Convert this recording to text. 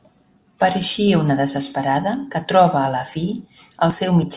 Pareixia una desesperada que troba a la fi el seu mitjà